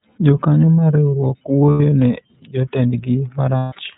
jokanyo mar riwruok wuoyo ne jotendgi marach